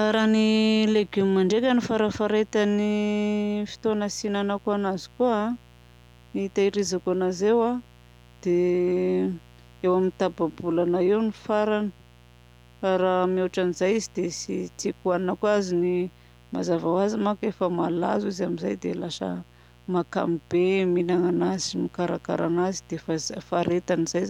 Raha ny legioma ndraika ny farafaharetan'ny fotoana tsy ihinanako anazy koa ny hitehirizako anazy eo dia eo amin'ny tapa-bolana eo ny farany fa raha mihoatra an'izay izy dia tsy tiako ohanina koa azony mazava ho azy manko efa malazo izy amin'izay dia lasa mahakamo be ny mihinana anazy sy ny mikarakara anazy faharetan'izay